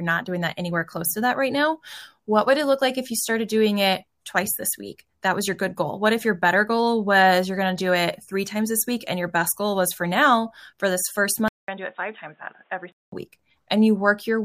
not doing that anywhere close to that right now, what would it look like if you started doing it twice this week? That was your good goal. What if your better goal was you're going to do it three times this week and your best goal was for now, for this first month, you're going to do it five times out every single week? and you work your